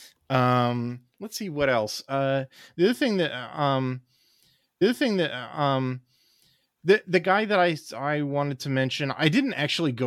Um, let's see what else. Uh, the other thing that uh, um, the the guy that I I wanted to mention, I didn't actually go